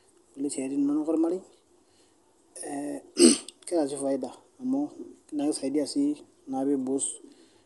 ataasie esiai ino ormarei ee na keisaidia sii pei boost